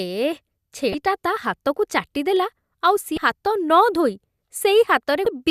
ଛେଳିଟା ତା' ହାତକୁ ଚାଟିଦେଲା, ଆଉ ସିଏ ହାତ ନ ଧୋଇ ସେଇ ହାତରେ ଗୋଟେ